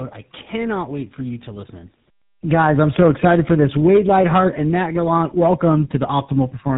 I cannot wait for you to listen. Guys, I'm so excited for this. Wade Lightheart and Matt Gallant, welcome to the Optimal Performance